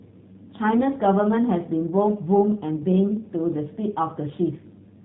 China's government has been both boon and bane to the speed of the shift